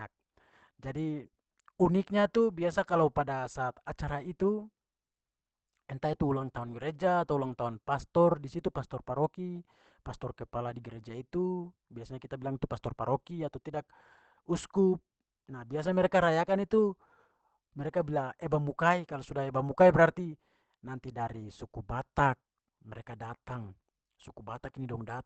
Jadi uniknya tu biasa kalau pada saat acara itu entah itu ulang tahun gereja atau ulang tahun pastor, di situ pastor paroki, pastor kepala di gereja itu, biasanya kita bilang tu pastor paroki atau tidak uskup, nah biasa mereka rayakan itu mereka bilang eba mukai, kalau sudah eba mukai berarti nanti dari suku batak mereka datang, suku batak ini dong datang